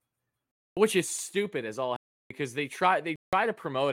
which is stupid as all because they try they try to promote